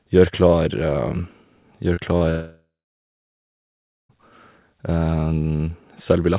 gjøre klar gjøre klar selge